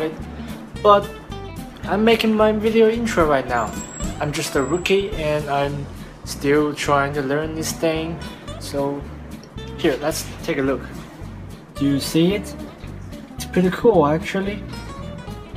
it. But I'm making my video intro right now. I'm just a rookie and I'm still trying to learn this thing. So here, let's take a look. Do you see it? It's pretty cool actually.